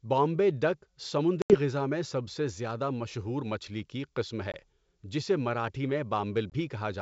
Bombay duck سمندری غذا میں سب سے زیادہ مشہور مچھلی کی قسم ہے، جسے مراٹھی میں بامبل بھی کہا